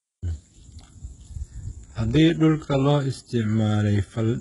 Haddii dhulka loo isticmaalay fal-dambiyeed sharci darro ah, qiimihiisu wuxuu qaadanayaa garaac.